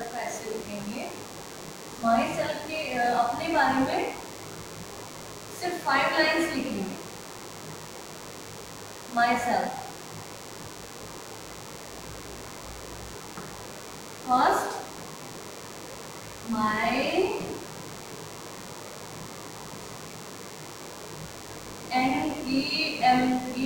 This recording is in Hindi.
कैसे ऐसे लिखेंगे माई सेल्फ के अपने बारे में सिर्फ फाइव लाइन्स लिखेंगे myself first N E M M